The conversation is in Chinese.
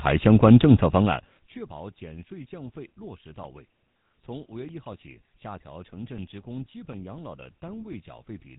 台相关政策方案，确保减税降费落实到位。从五月一号起，下调城镇职工基本养老的单位缴费比